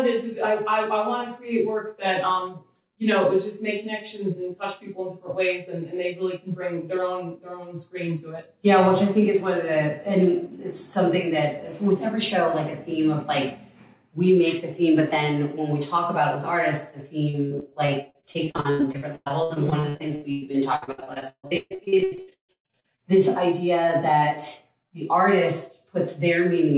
it to. I, I, I want to create work that um, you know would just make connections and touch people in different ways, and, and they really can bring their own their own screen to it. Yeah, which I think is one of the and it's something that with every show like a theme of like we make the theme, but then when we talk about it with artists, the theme like takes on different levels. And one of the things we've been talking about the last couple days is this idea that the artist puts their meaning